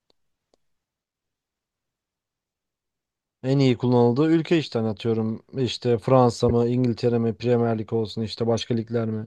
En iyi kullanıldığı ülke işte Hani atıyorum İşte Fransa mı İngiltere mi Premier Lig olsun işte başka ligler mi?